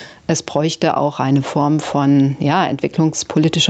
es bräuchte auch eine Form von ja, entwicklungspolitischer